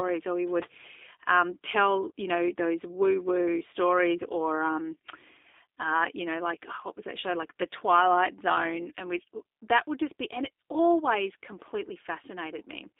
stories, or we would um, tell, you know, those woo woo stories, or, um, uh, you know, like oh, what was that show? Like The Twilight Zone. And we that would just be, and it always completely fascinated me.